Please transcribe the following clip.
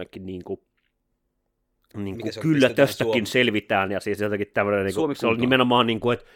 jotenkin niin kuin, niin kuin, se kyllä tästäkin Suomi? selvitään, ja siis jotenkin tämmöinen, niin kuin, se oli nimenomaan niin kuin, että